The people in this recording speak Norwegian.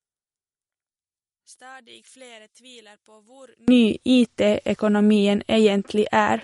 Stadig flere tviler på hvor "ny" IT-økonomien egentlig er.